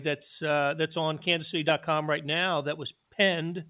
that's uh, that's on KansasCity.com right now that was penned